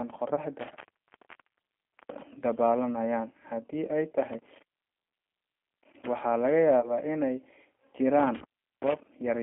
qorraxda dabaalanayaan. Haddii ay tahay waxaa laga yaabaa in ay jiraan yar